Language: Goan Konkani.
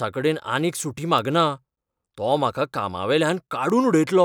बॉसाकडेन आनीक सुटी मागना. तो म्हाका कामावेल्यान काडून उडयतलो.